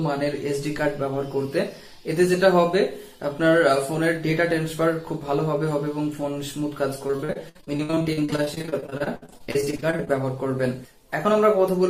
মানের SD card ব্যবহার করতে এতে যেটা হবে আপনার ফোনের ডেটা ট্রান্সফার খুব ভালোভাবে হবে এবং ফোন স্মুথ কাজ করবে মিনিমাম টেন ক্লাসের আপনারা এসডি কার্ড ব্যবহার করবেন এখন আমরা কথা